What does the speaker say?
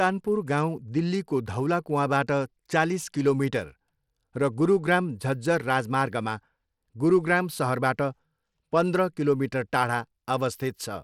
सुल्तानपुर गाउँ दिल्लीको धौला कुआँबाट चालिस किलोमिटर र गुरुग्राम झज्जर राजमार्गमा गुरुग्राम सहरबाट पन्द्र किलोमिटर टाढा अवस्थित छ।